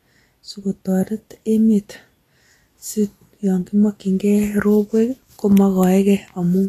sikotoret emet si yon kimokin key robwek komoigoike. Amun